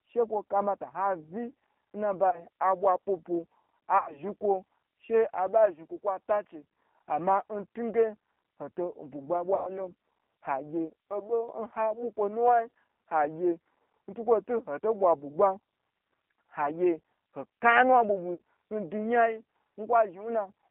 she kwo kamata, ha uyi n nabayi, ha ɓwa pwo ewo, zhni kwo she a ɓa zhni kwo kwa tache, amma n tunge, ho to n bwagba ɓwai lon, ha gye n twukwo twu ho to ɓwa bwugkan ha ka nya nuwna ɓwu ɓwui, n dwu nyai n kwa zhni n wuna,